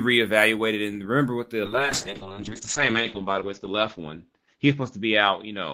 reevaluated. And remember, with the last ankle injury, it's the same ankle, by the way, it's the left one. He's supposed to be out, you know,